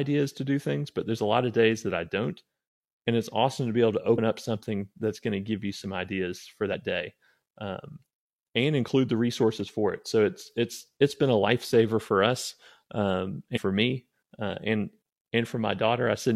ideas to do things, but there's a lot of days that I don't and it's awesome to be able to open up something that's going to give you some ideas for that day um, and include the resources for it so it's it's it's been a lifesaver for us um, for me uh, and and for my daughter i send